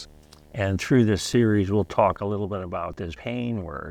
And through this series, we'll talk a little bit about this pain word